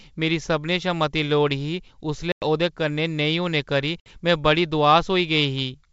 मेरी सभनें शा मती लोड़ ही उसलै ओह्दे कन्नै नेईं होने करी में बड़ी दुआस होई गेई ही।